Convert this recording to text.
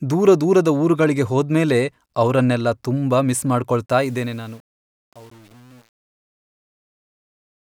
ದೂರದೂರದ ಊರುಗಳಿಗೆ ಹೋದ್ಮೇಲೆ ಅವ್ರನ್ನೆಲ್ಲ ತುಂಬಾ ಮಿಸ್ ಮಾಡ್ಕೊಳ್ತಾ ಇದ್ದೇನೆ ನಾನು. ಅವ್ರು ಇನ್ನೂ ಇಲ್ಲಿಯೇ ಇರ್ಬೇಕಿತ್ತಂತ ಸದಾ